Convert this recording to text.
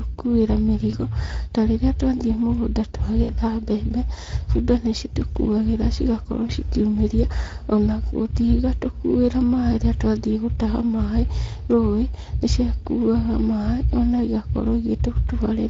gũtũkuĩra mĩrigo. Ta rĩrĩa twathiĩ mũgũnda twagetha mbembe bunda nĩcitũkuagĩra cigakorwo cikĩumĩria, ona gũthiĩ cigatũkuĩra maaĩ rĩrĩa twathiĩ gũtaha maaĩ rũĩ nĩcikuaga maaĩ ona igakorwo igĩtũtwarĩra.